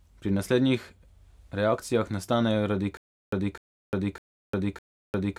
Pri naslednjih reakcijah nastanejo radikali nukleofili.